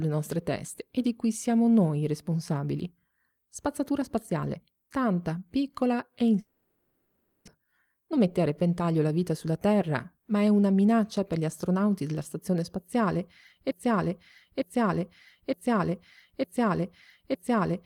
nostre teste e di cui siamo noi responsabili. Spazzatura spaziale, tanta, piccola e Non mette a repentaglio la vita sulla Terra, ma è una minaccia per gli astronauti della stazione spaziale e